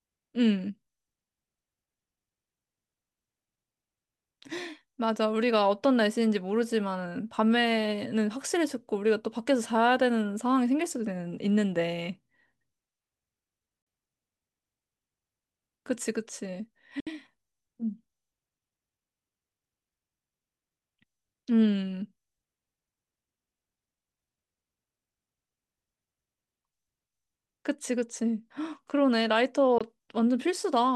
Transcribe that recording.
응. 맞아. 우리가 어떤 날씨인지 모르지만 밤에는 확실히 춥고 우리가 또 밖에서 자야 되는 상황이 생길 수도 있는- 있는데. 그치, 그치. 음, 음, 그치, 그치. 헉, 그러네. 라이터 완전 필수다.